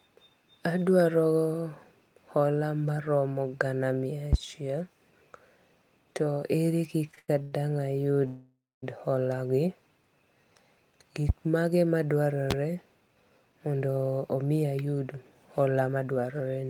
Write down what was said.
Adwaro hola maromo gana mia achiel, to ere kika dang' ayud holagi? gik mage madwarore mondo omi ayud hola ma dwaroreni?